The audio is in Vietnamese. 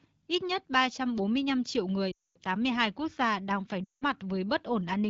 ít nhất 345 triệu người 82 quốc gia đang phải mặt với bất ổn an ninh